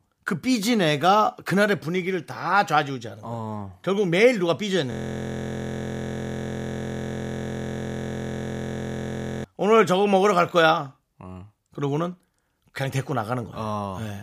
그 삐진 애가 그날의 분위기를 다 좌지우지하는 거예요. 어. 결국 매일 누가 삐져 있는 오늘 저거 먹으러 갈 거야. 그러고는 그냥 데리고 나가는 거예요. 어, 네.